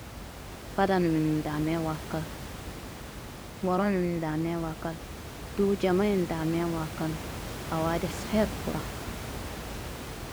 fadanumi n damiawa kal, nguronu n damiawa kal, dowo jamaye n damiawa kal awo adi her kura.